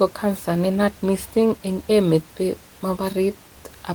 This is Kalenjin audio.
ko cancer nenaat missing en emet be mambarit ab